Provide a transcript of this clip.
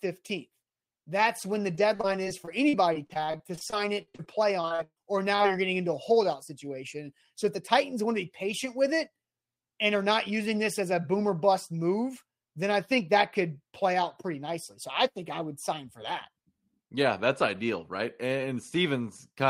15th. That's when the deadline is for anybody tag to sign it to play on it or now you're getting into a holdout situation. So if the Titans want to be patient with it and are not using this as a boomer bust move, then I think that could play out pretty nicely. So I think I would sign for that. Yeah, that's ideal, right? And Steven's kind